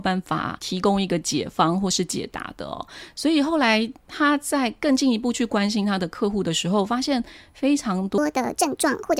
办法提供一个解方或是解答的。所以后来他在更进一步去关心他的客户的时候，发现非常多的症状，或者